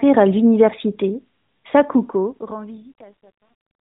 à l'université, Sakuko rend visite à sa tante Mikie.